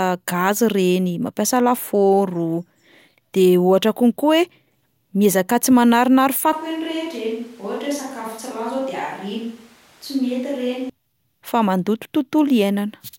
gazy ireny, mampiasa lafaoro, de ohatra konko hoe miezaka tsy manarinary fako eny rehetra eny, ohatra hoe sakafo tsy lany zao de ariana, tsy mety ireny, fa mandoto tontolo iainana.